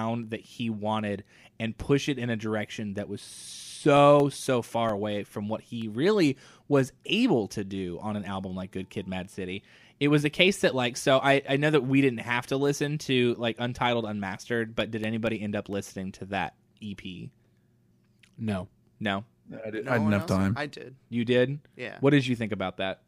that he wanted and push it in a direction that was so so far away from what he really was able to do on an album like Good Kid, Mad City. It was a case that like so I I know that we didn't have to listen to like Untitled Unmastered, but did anybody end up listening to that EP? No. No. I, did, no I didn't have time. I did. You did? Yeah. What did you think about that?